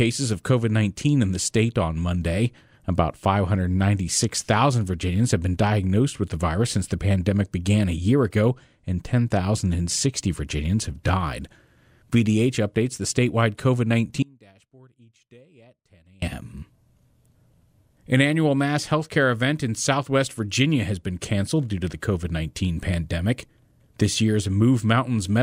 cases of COVID 19 in the state on Monday. About 596,000 Virginians have been diagnosed with the virus since the pandemic began a year ago, and 10,060 Virginians have died. VDH updates the statewide COVID 19 a.m. An annual mass healthcare event in southwest Virginia has been canceled due to the COVID 19 pandemic. This year's Move Mountains